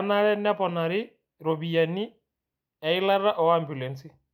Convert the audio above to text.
Kenare neponarii ropiyiani eilata oo ambulensi